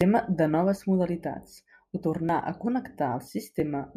de noves modalitats, o tornar a connectar al sistema